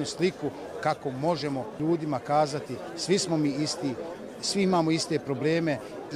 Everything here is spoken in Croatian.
sliku kako možemo ljudima kazati svi smo mi isti, svi imamo iste probleme